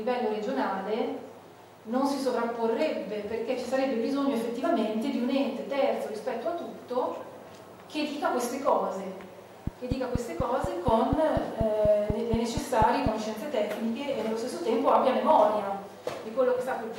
livello regionale non si sovrapporrebbe perché ci sarebbe bisogno effettivamente di un ente terzo rispetto a tutto che dica queste cose che dica queste cose con eh, le necessarie conoscenze tecniche e nello stesso tempo abbia memoria di quello che è stato